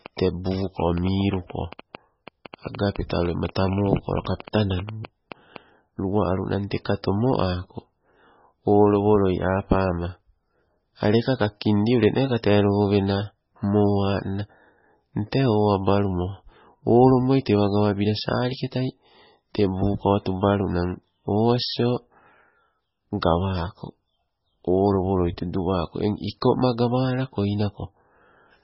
Te buu ko miluko agapetae ule matamogo kapta nanu, lua alunang tee tomo ako olowoloi apama aleka kakindi ule neeka tee lowena mo anna. Nii tee owabalumo, olomoi tewa gawabila saliketai, te buko tubalunang owas o gawako, olo woloi tudu ako eng ikoma gawala koinako